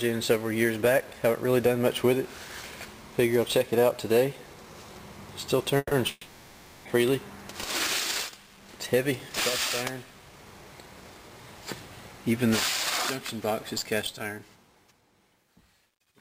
gin several years back. Haven't really done much with it. Figure I'll check it out today. Still turns freely. It's heavy, cast iron. Even the junction box is cast iron. A little bit of damage to some of